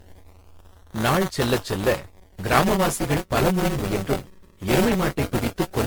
நாள் செல்லச் செல்ல, கிராமவாசிகள் பலமுறை முயன்றும் எருமை மாட்டை பிடித்துக் கொல்ல